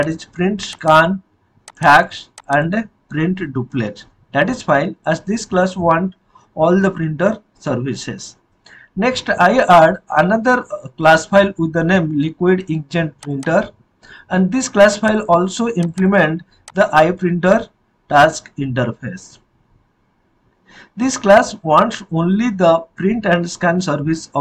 is print scan fax and print duplex. That is fine as this class want all the printer services. Next I add another uh, class file with the name liquid inkjet printer and this class file also implement the iPrinter task interface. This class wants only the print and scan service